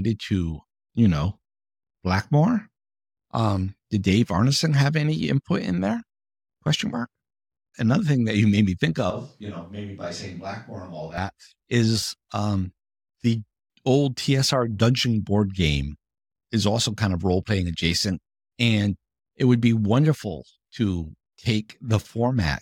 to, you know, Blackmore? Um, did Dave Arneson have any input in there? Question mark. Another thing that you made me think of, you know, maybe by saying Blackmore and all that, is um, the old TSR dungeon board game is also kind of role playing adjacent. And it would be wonderful to take the format